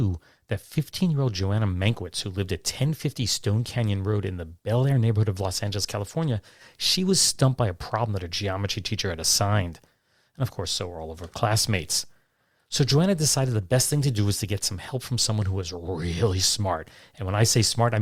that 15-year-old Joanna Mankiewicz, who lived at 1050 Stone Canyon Road in the Bel Air neighborhood of Los Angeles, California, she was stumped by a problem that her geometry teacher had assigned. And of course, so were all of her classmates. So Joanna decided the best thing to do was to get some help from someone who was really smart. And when I say smart, I